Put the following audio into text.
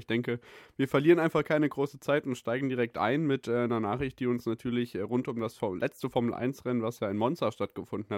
ich denke, wir verlieren einfach keine große Zeit und steigen direkt ein mit äh, einer Nachricht, die uns natürlich äh, rund um das Form letzte Formel-1-Rennen, was ja in Monza stattgefunden